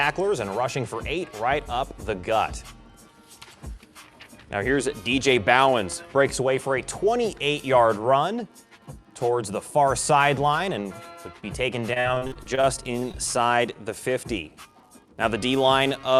tacklers and rushing for eight right up the gut. Now here's DJ Bowens, breaks away for a 28-yard run towards the far sideline and would be taken down just inside the 50. Now the D-line of